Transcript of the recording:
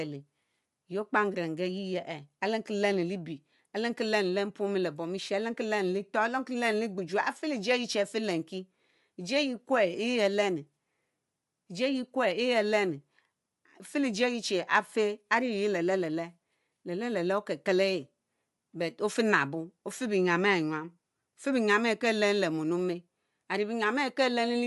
ifeléé yie okpangere-ngee yieyie-ee alenki-lenm liebie alenki-lenu le mpno ome le-bom eshie alenkitenu le Egbuju afile-ejie ayie afelenme; ejie ayiekue ééh, yeyie alenne, yeyie alenne afeleejie ayieafe aririi le-lee-le-lee, le-lee-le okekel aééh but efienabo ofebinyam aré nyam efebiyam aré kéé alennu le mom le-ome aré binyam aré kéé alérinu